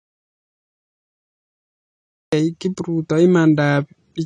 kipruto imanda ap